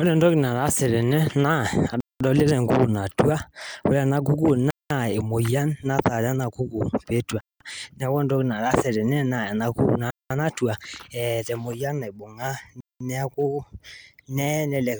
ore entoki nagira aasa tene naa elukunku natua aa taa keeta emowuan naibunga naa mpaka